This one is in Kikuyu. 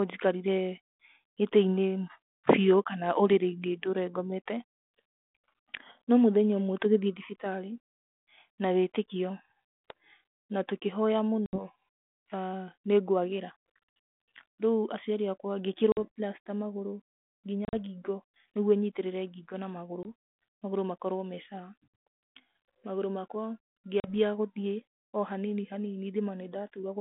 njikarire gĩtĩ-inĩ biũ kana ũrĩrĩ-inĩ ndũre ngomete. No mũthenya ũmwe tũgĩthiĩ thibitarĩ na wĩĩtĩkio na tũkĩhoya mũno nĩ ngwagĩra. Rĩu aciari akwa, ngĩĩkĩrwo plaster magũrũ, nginya ngingo nĩguo nyitĩrĩre ngingo na magũrũ, magũrũ makorwo me sawa . Magũrũ makwa ngĩambia gũthiĩ o hanini hanini thima nĩ ndaturagwo